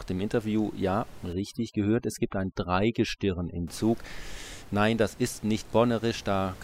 dem Interview. Ja, richtig gehört, es gibt ein Dreigestirn im Zug nein, das ist nicht bonnerisch, da